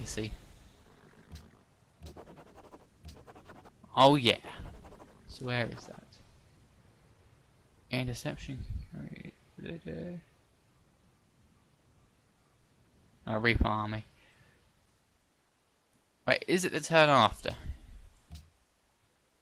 legacy. Oh yeah. So where is that? Interception. Oh, Reaper Army. Wait, is it the turn after?